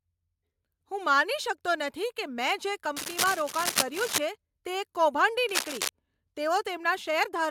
હું માની શકતો નથી કે મેં જે કંપનીમાં રોકાણ કર્યું છે તે એક કૌભાંડી નીકળી. તેઓ તેમના શેરધારકો